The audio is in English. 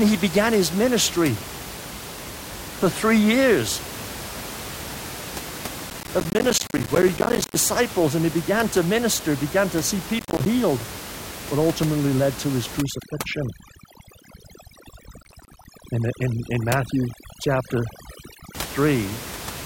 he began his ministry for three years of ministry, where he got his disciples and he began to minister, began to see people healed, but ultimately led to his crucifixion. In, in, in Matthew chapter 3,